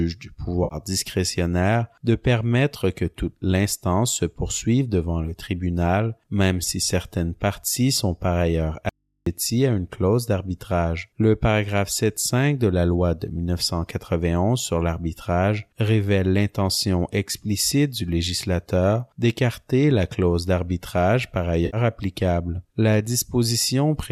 juge du pouvoir discrétionnaire de permettre que toute l'instance se poursuive devant le tribunal, même si certaines parties sont par ailleurs assujetties à une clause d'arbitrage. Le paragraphe 7.5 de la loi de 1991 sur l'arbitrage révèle l'intention explicite du législateur d'écarter la clause d'arbitrage par ailleurs applicable. La disposition